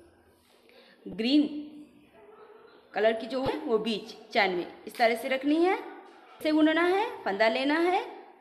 green colour की जो है वो बीच चैन में इस तरह से रखनी है से ऊनना है फंदा लेना है